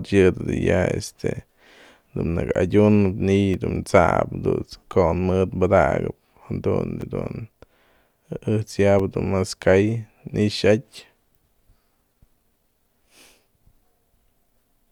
yë dun ya este nëkë adyunap ni'iy dun tsa'ap jadunt's ko'on mëdë padakëp jadun dun ëjt's ya'abë dun mas ka'ay ixa'atyë.